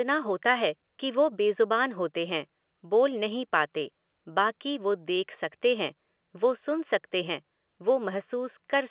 इतना होता है कि वो बेज़ुबान होते हैं, बोल नहीं पाते, बाकी वो देख सकते हैं, वो सुन सकते हैं, वो महसूस कर